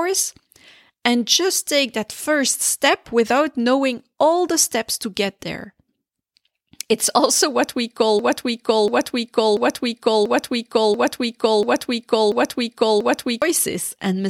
course, and just take that first step without knowing all the steps to get there. It's also what we call choices and